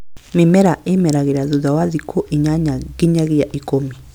Mĩmera ĩmeragĩra thutha wa thikũinyanya nginyagia ikũmi